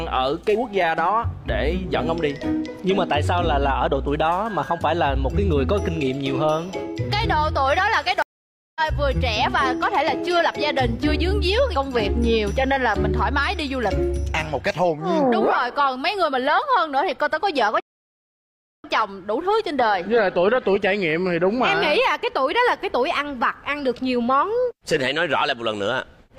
ở cái quốc gia đó để dẫn ông đi nhưng mà tại sao là là ở độ tuổi đó mà không phải là một cái người có kinh nghiệm nhiều hơn cái độ tuổi đó là cái độ vừa trẻ và có thể là chưa lập gia đình chưa dướng díu công việc nhiều cho nên là mình thoải mái đi du lịch ăn một cách hồn nhiên ừ, đúng rồi còn mấy người mà lớn hơn nữa thì coi tao có vợ có chồng đủ thứ trên đời với lại tuổi đó tuổi trải nghiệm thì đúng mà em nghĩ là cái tuổi đó là cái tuổi ăn vặt ăn được nhiều nhiều món Xin hãy nói rõ lại một lần nữa